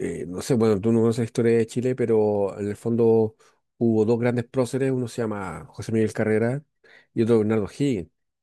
eh, no sé, bueno, tú no conoces la historia de Chile, pero en el fondo hubo dos grandes próceres, uno se llama José Miguel Carrera y otro Bernardo O'Higgins.